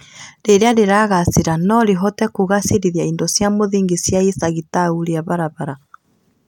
Rĩrĩa rĩragacĩra no rĩhote kũagĩrithia indo cia mũthingi cia icagi ta ũrĩa barabara